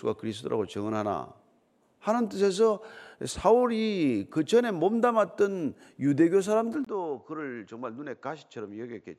그리스도라고 정언하나 하는 뜻에서 사울이 그 전에 몸담았던 유대교 사람들도 그를 정말 눈에 가시처럼